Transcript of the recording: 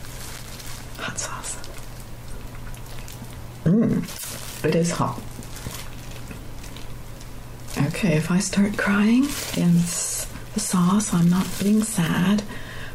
Hot sauce. Mmm, it is hot okay if I start crying in the sauce. I'm not being sad.